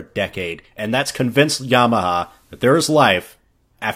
a decade, and that's convinced Yamaha that there is life after